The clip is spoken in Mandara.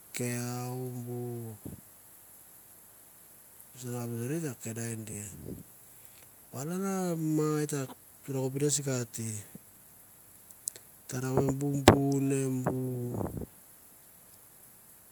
keau bu sana an et ta kenda gi sekati tara rakape bu buna ba